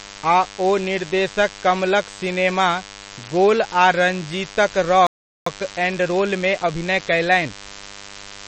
आ ओ निर्देशक कमलक सिनेमा, 'गोल' आ रंजीतक 'रॉक एंड रोल'मे अभिनय कयलनि।